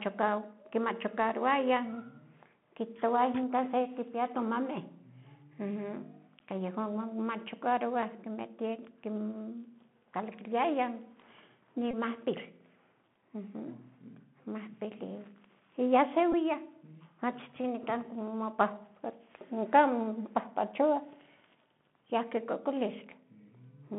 kimachu- kimachukarowayah, kihtowayah nonkan sekipia tomameh, kayehon kimachukarowah kimmetia- kinkalakiliayah nimahpil, imahpil iyasewiyah, achitzin nikan mopahpachowah, yahki kokolistl.